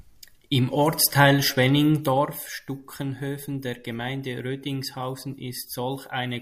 Im Ortsteil Schwenningdorf-Stukenhöfen der Gemeinde Rödinghausen ist solch eine